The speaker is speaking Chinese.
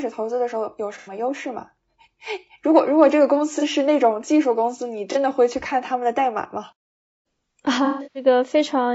使投资的时候有什么优势吗？如果如果这个公司是那种技术公司，你真的会去看他们的代码吗？啊，这是个非常